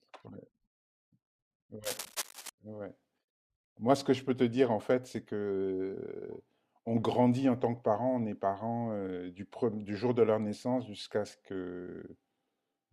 Ouais. Ouais. Ouais. Moi, ce que je peux te dire, en fait, c'est que euh, on grandit en tant que parents, on est parents euh, du, pre- du jour de leur naissance jusqu'à ce que,